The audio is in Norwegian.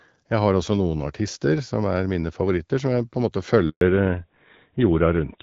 Jeg har også noen artister som er mine favoritter som jeg på en måte følger jorda rundt.